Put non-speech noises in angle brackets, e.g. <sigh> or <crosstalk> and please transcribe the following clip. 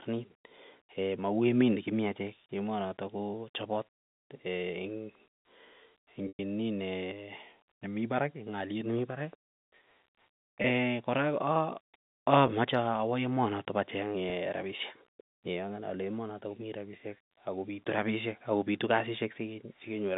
kokarnit <hesitation> mau emet nekimii achek. Emo notok koo chopot <hesitation> eng ingninee nemii parak eng alet nemii parak. <hesitation> kora amache awoo emonok pacheng'ee rapisiek. Angen ale emonotok komii rapisyek akopitu rapisyek. Akopitu kasisiek sikenyoru